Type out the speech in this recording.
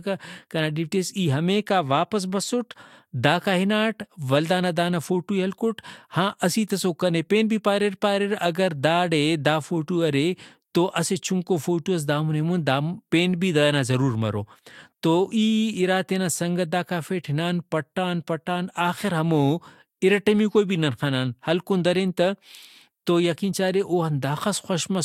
کنا ڈیوٹی اس ای ہمیکا واپس بسُٹ داکا ہناٹ ولدانا دانا فوٹوئے ہلکُٹ ہاں اسہ ہیتس او کنے پین بھی پاریر پاریر اگر داڑے دا فوٹو ارے تو اسہ چُھنکو فوٹو ئس دامون ایمون دا پین بھی دانا ضرور مرو۔ تو ای اِرا تینا سنگت داکا ہرفیٹ ہنان پٹان پٹان آخر ہمو اِرٹمیکوئے بھی نن خنان ہلکُن درین تہ تو یقین چارے او ہنداخس خوش